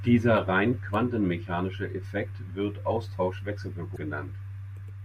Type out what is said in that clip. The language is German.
Dieser rein quantenmechanische Effekt wird Austauschwechselwirkung genannt.